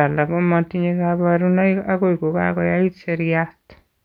alak ko matinye kabarunoik akoi ko kakoyait seriat.